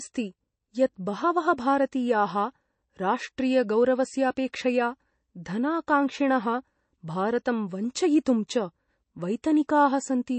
अस्ति यत् बहवः भारतीयाः राष्ट्रियगौरवस्य अपेक्षया धनाकाङ्क्षिणः, भारतं वञ्चयितुं च वैतनिकाः सन्ति